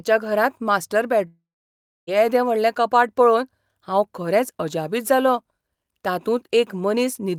घरांत मास्टर बॅडरुमांत येदें व्हडलें कपाट पळोवन हांव खरेंच अजापीत जालों, तातूंत एक मनीस न्हिदूंक